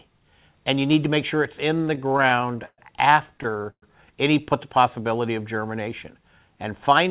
And you need to make sure it's in the ground after any put the possibility of germination. And finally,